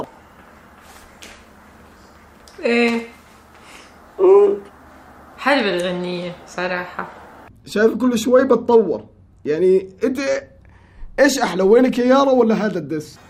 ايه أمم. حلوه الغنيه صراحه شايف كل شوي بتطور يعني انت ايش احلى وينك يا يارا ولا هذا الدس؟